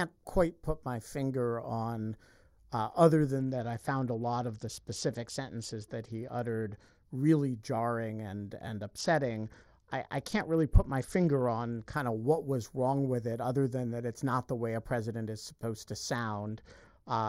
quite put my finger on, uh, other than that I found a lot of the specific sentences that he uttered really jarring and and upsetting. I, I can't really put my finger on kind of what was wrong with it, other than that it's not the way a president is supposed to sound. Uh,